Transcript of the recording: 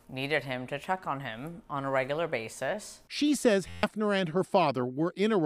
needed him to check on him on a regular basis. She says Hefner and her father were in a